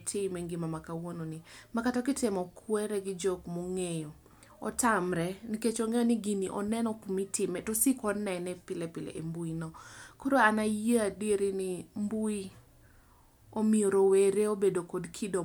otim e ngima ma kawuono ni. Ma kata kitemo kwere gi jok mong'eyo, otamre. Nikech ong'eyo ni gini oneno kuma itime, tosik onene pile pile e mbui no. Koro an ayie adieri ni mbui omiyo rowere obedo kod kido